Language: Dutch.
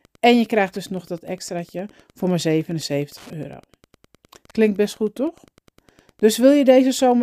En je krijgt dus nog dat extraatje voor maar 77 euro. Klinkt best goed, toch? Dus wil je deze zomer